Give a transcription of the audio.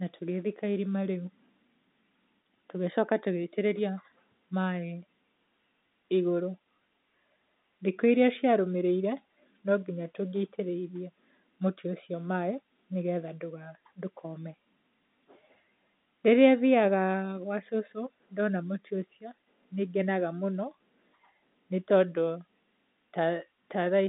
na tũgĩthika irima rĩu. Tũgĩcoka tũgĩitĩrĩrĩa maaĩ igurũ. Thiku iria ciarũmĩrĩire, no nginya tũngĩaitĩrĩirie mũtĩ ũcio maaĩ nĩ getha ndũkome. Rĩrĩa thiaga gwa cũcũ, ndona mũtĩ ũcio nĩngenaga mũno nĩ tondũ ta tha